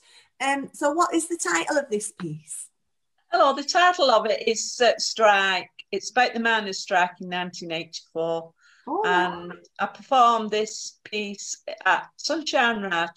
Um, so what is the title of this piece? Hello, the title of it is uh, Strike. It's about the miners' strike in 1984. Oh. And I performed this piece at Sunshine